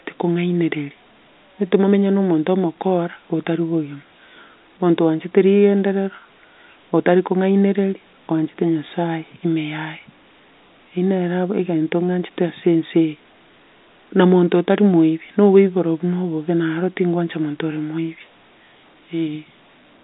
kong'ainereria. Omanyete momenye na omonto omokora, otari bogemu, omonto oanchete rigenderero, otari kong'ainereria, oanchete nyasae ime yaye eyio nere aba egento ng'anchete ase ense eye. Na omonto otari moibi, na oboibi borobwo na obobe, naro tinkoancha omonto ore moibi, eh.